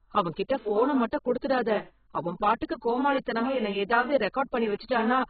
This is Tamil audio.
அவன் கிட்ட ஃபோன மட்டும் கொடுத்துடாத. அவன் பாட்டுக்கு கோமாளித்தனமா என்ன ஏதாவது ரெகார்ட் பண்ணி வச்சுட்டான்னா,